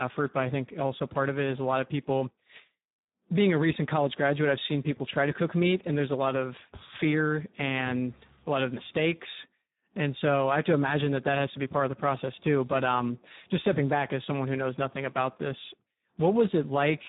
effort, but I think also part of it is a lot of people being a recent college graduate. I've seen people try to cook meat, and there's a lot of fear and a lot of mistakes and so I have to imagine that that has to be part of the process too. But um, just stepping back as someone who knows nothing about this, what was it like